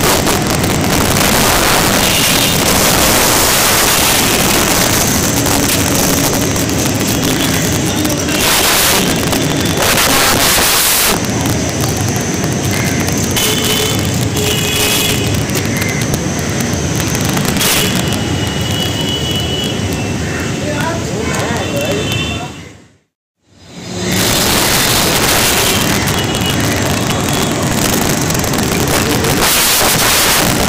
ma'am अलग ma'am भाई भाई भाई बीच में मत आ